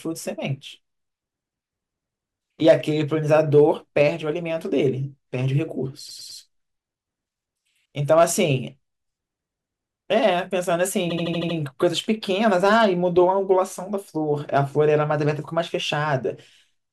fruto e semente. E aquele polinizador perde o alimento dele, perde o recurso. Então, assim, é, pensando assim, coisas pequenas, ah, e mudou a angulação da flor, a flor era mais aberta, ficou mais fechada.